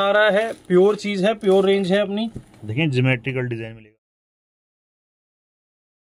आ रहा है प्योर चीज है प्योर रेंज है अपनी देखिए जोमेट्रिकल डिजाइन मिलेगा आपको बिल्कुल डिजाइनर सूट का ये देखिए